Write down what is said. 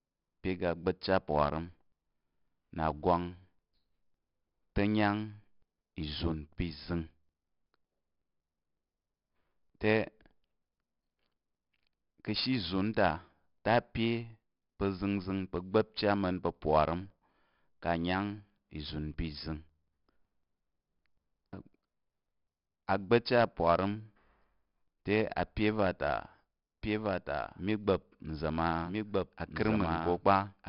pe ga gba̱pchi aparəm, nna gwang te yang ìzun pa̱ zəng, te ka̱ ashe ìzun ta, te ape pa̱ zəng zəng pa̱ gba̱pchi ama̱n pa̱ parəm kang a yang ìzun pa̱ ìzəng, agba̱pchi aparəm te ape va ta mi gba̱p nza̱m akrimin ká̱ kpa.